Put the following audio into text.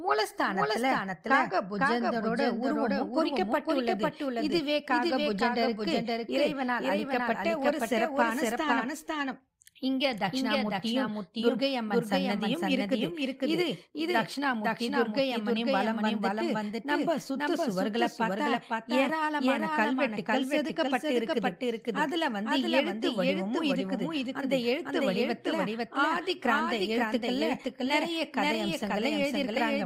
மூலஸ்தானத்தில் காக புஜந்தரோட உருவமும் பொறிக்கப்பட்டுள்ளது இதுவே காக புஜண்டருக்கு இறைவனால் அளிக்கப்பட்ட ஒரு சிறப்பான ஸ்தானம் இங்கே தட்சிணாமூர்த்தியும் துர்கை அம்மன் சன்னதியும் இருக்குது இது தட்சிணாமூர்த்தி துர்கை அம்மனையும் வலம் வந்துட்டு நம்ம சுற்று சுவர்களை பார்த்தா ஏராளமான கல்வெட்டுக்கள் செதுக்கப்பட்டு இருக்குது அதில் வந்து எழுத்து வடிவமும் இருக்குது அந்த எழுத்து வடிவத்தில் ஆதி கிராந்த எழுத்துக்களில் நிறைய கதை அம்சங்களை எழுதியிருக்கிறாங்க